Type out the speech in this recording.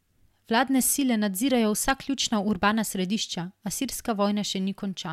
Vladne sile nadzirajo vsa ključna urbana središča, a sirska vojna še ni končana.